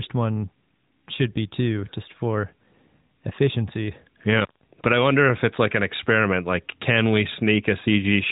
one should be too, just for efficiency. Yeah. But I wonder if it's like an experiment. Like, can we sneak a CG